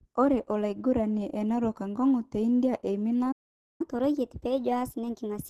Ore oloiguranie enerok enkongu te India eimina toreyiet pejo aas nenkingasia.